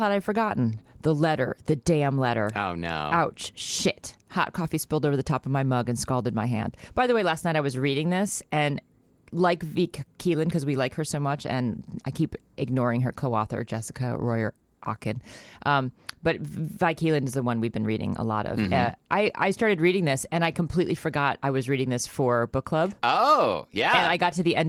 had I forgotten? The letter, the damn letter. Oh no. Ouch. Shit. Hot coffee spilled over the top of my mug and scalded my hand. By the way, last night I was reading this and like Vi Keeland because we like her so much, and I keep ignoring her co-author Jessica Royer Ocken. Um, but Vi Keeland is the one we've been reading a lot of. Mm-hmm. Uh, I, I started reading this and I completely forgot I was reading this for book club. Oh, yeah. And I got to the end